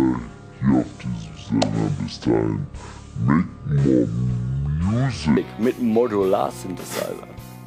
hier auf diesem Sender. Bis dahin, make more music mit Modular Synthesizer.